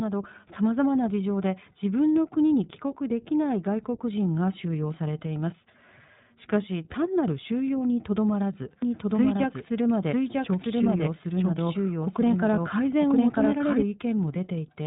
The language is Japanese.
などさまざまな事情で自分の国に帰国できない外国人が収容されていますしかし単なる収容にとどまらず衰弱するまで長期収容するなど国連から改善を求められる意見も出ていて